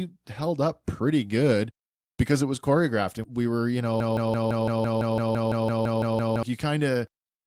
held up pretty good because it was choreographed and we were you know you kind of